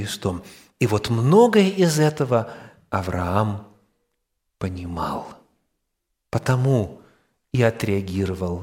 Христом. И вот многое из этого Авраам понимал, потому и отреагировал